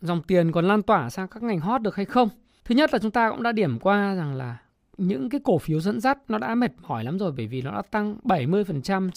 dòng tiền còn lan tỏa sang các ngành hot được hay không. Thứ nhất là chúng ta cũng đã điểm qua rằng là những cái cổ phiếu dẫn dắt nó đã mệt mỏi lắm rồi bởi vì nó đã tăng 70%